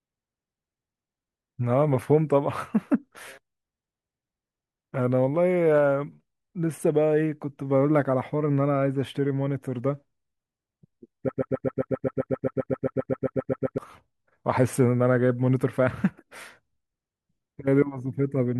اه مفهوم طبعا انا والله آه، لسه بقى ايه كنت بقول لك على حوار ان انا عايز اشتري مونيتور ده ده واحس ان انا جايب مونيتور فعلا هي دي وظيفتها